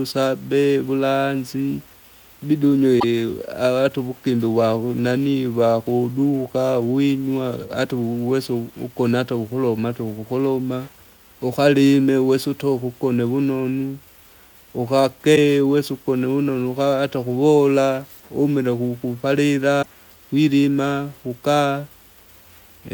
uwusabe vulanzi, ibidi unywe avati uwugimbi wakunani wakuduka winywa, ata uwese ukona ata ukoloma ata ukukoloma, ukalime uwese utoke ugone vunonu. Ukakele uwese ugone vunonu uka ata ukuwola, umile ukukupalila, wirima kukaa.